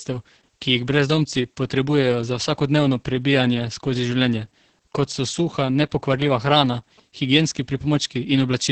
ki jih brezdomci potrebujejo za vsakodnevno prebijanje skozi življenje, kot so suha, nepokvarljiva hrana, higienski pripomočki in oblačila.